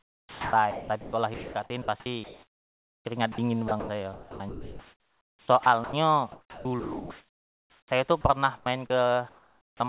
yo santai tapi kalo lah di dekatin pasti keringat dingin bang sayo samo anjing, soalnyo dulu sayo tu pernah main ke